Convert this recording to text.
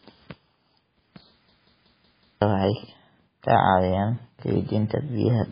waxay ka caawiyaan keydinta biyaha